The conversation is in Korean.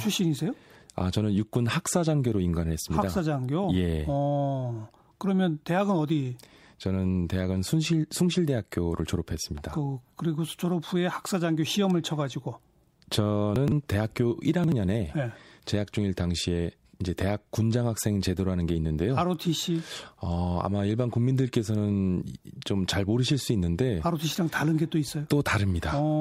출신이세요? 아 저는 육군 학사장교로 임관을 했습니다. 학사장교? 예. 어, 그러면 대학은 어디? 저는 대학은 순실 숭실대학교를 졸업했습니다. 그, 그리고 졸업 후에 학사장교 시험을 쳐가지고 저는 대학교 1학년에 네. 예. 재학 중일 당시에 이제 대학 군장 학생 제도라는 게 있는데요. ROTC. 어, 아마 일반 국민들께서는 좀 잘 모르실 수 있는데 ROTC랑 다른 게 또 있어요? 또 다릅니다.